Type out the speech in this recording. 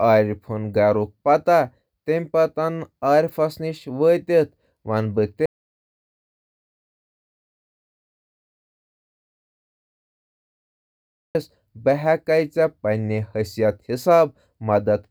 عارف سُنٛد پتہ ؤچھِتھ تہٕ پرژھان زِ یہِ چِٹھہِ چھا پٔزۍ پٲٹھۍ